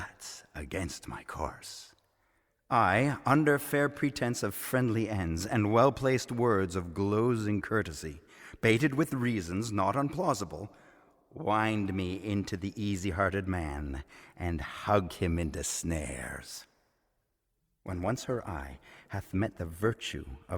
that's against my course. I, under fair pretense of friendly ends and well placed words of glozing courtesy, baited with reasons not unplausible, wind me into the easy hearted man and hug him into snares. When once her eye hath met the virtue